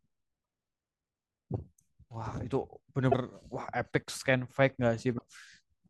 wah itu bener-bener wah epic scan fake nggak sih